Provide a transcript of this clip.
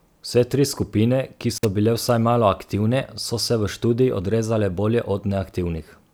Vse tri skupine, ki so bile vsaj malo aktivne, so se v študiji odrezale bolje od neaktivnih.